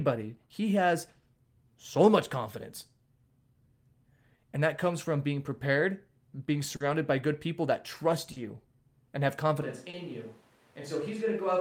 anybody. He has so much confidence, and that comes from being prepared, being surrounded by good people that trust you, and have confidence in you and so he's going to go out there, let it all